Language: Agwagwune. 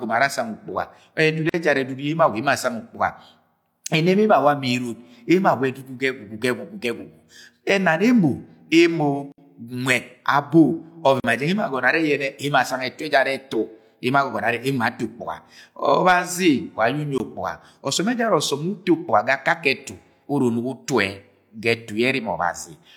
agọmọ ara asang ukpuga Edudu ẹjara ẹdudu yẹ emo awa emo asang ukpuga Ẹna emo awa ma erot emo awa edudu ga ẹgwugwu ga ẹgwugwu ga ẹgwugwu. Ẹna ni emo, emo nwẹd abo, ọvẹn ma jẹng emo agọnọ anẹ yẹnẹ emo ma asang ẹtu ẹjara etu yẹ emo agono are yẹnẹ emo ma agọmọ ato ukpuga ọbazi wa aye unyi ukpuga ọsọm ejara ọsọm we uto ukpuga ga akake ẹtu unugo utu ga etu yẹ erimi Ọbazi.